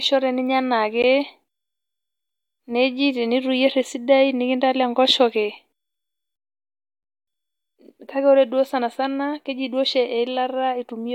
teninya enaake. Neji tenitu iyer esidai, nikintala enkoshoke. Kake ore duo sanasana, keji duo oshi eilata itumia